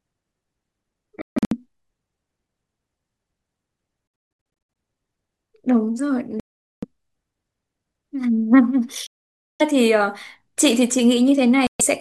ừ đúng rồi đúng thì ờ, chị thì chị nghĩ như thế này sẽ